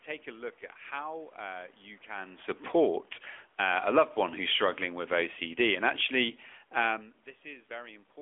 take a look at how uh, you can support uh, a loved one who's struggling with OCD. And actually, um, this is very